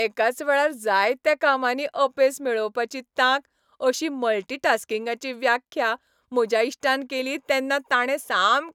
एकाच वेळार जायत्या कामांनी अपेस मेळोवपाची तांक अशी मल्टीटास्किंगाची व्याख्या म्हज्या इश्टान केली तेन्ना ताणें सामकें